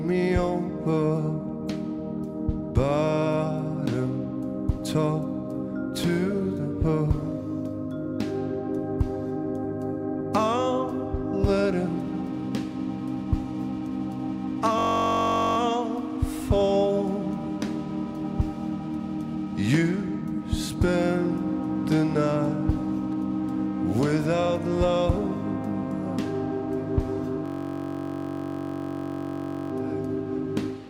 me over bottom top to the hood. i will let letting, I'll fall. You spend the night without love.